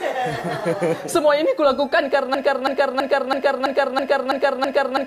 semua ini kulakukan karena...